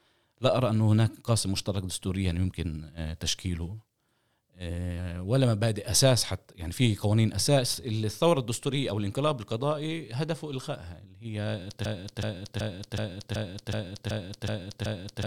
لا ارى انه هناك قاسم مشترك دستوريا يعني يمكن آه، تشكيله آه، ولا مبادئ اساس حتى يعني في قوانين اساس اللي الثوره الدستوريه او الانقلاب القضائي هدفه الغائها اللي هي التشريعات فما